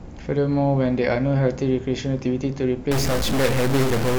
furthermore when there are no healthy recreational activities to replace such bad habits the problem